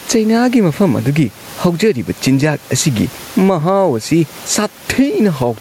ꯆꯩꯅꯥꯒꯤ ꯃꯐꯝ ꯑꯗꯨꯒꯤ ꯍꯧꯖꯔꯤꯕ ꯆꯤꯟꯖꯥꯛ ꯑꯁꯤꯒꯤ ꯃꯍꯥꯎ ꯑꯁꯤ ꯁꯥꯊꯤꯅ ꯍꯥꯎꯇꯦ